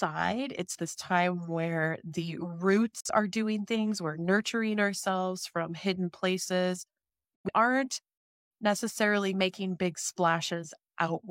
inside. It's this time where the roots are doing things. We're nurturing ourselves from hidden places. aren't necessarily making big splashes outward.